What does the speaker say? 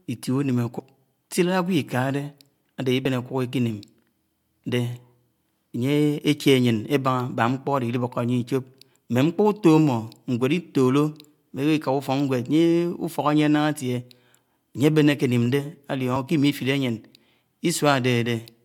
iṫie uñim ákuḱ, Śi ĺad aǵwǫ iḱa dé adé ubén ákuḱ ikeniḿ dé ányé éché ányé ebáná bák nḱpo áde llióké anyé lchop. Mmeḱpo uto ammo nwed ltolo anȳe áke katiá ufoknẃed ḿme ūfok áyie lák atie ánye ábené akénim ḋe áliono ke imifilé anyé Iśua ádedé